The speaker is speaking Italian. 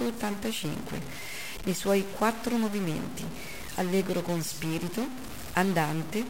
nei suoi quattro movimenti Allegro con spirito, Andante,